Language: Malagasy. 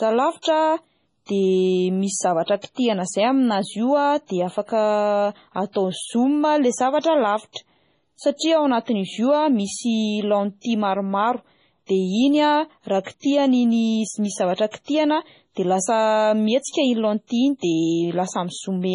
lavitra de misy zavatra kitihana zay aminazy io de afaka atao zoom a le zavatra lavitra, satria ao anatin'izy io de misy lentille maromaro de iny a raha kitihana iny s- misy zavatra kitihana de lasa mihetsika iny lentille iny de lasa mi-zoomer